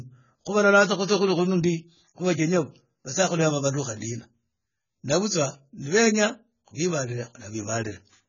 kho balola tsa khunu ndi khu bajenya basakhulu haba badukha ndina na butsa ni benya khwibalile na khubibalile.